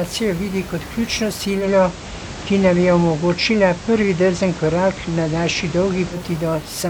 vidi kot ključno silo, ki nam je omogočila prvi drzen korak na naši dolgi poti do